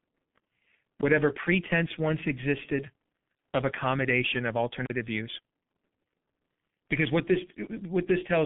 Whatever pretense once existed of accommodation of alternative views, because what this what this tells